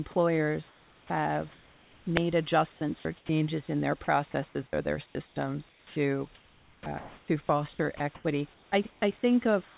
employers have made adjustments or changes in their processes or their systems to uh, to foster equity. I, I think of